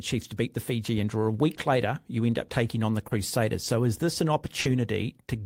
Chiefs to beat the Fijian Drua. A week later, you end up taking on the Crusaders. So, is this an opportunity to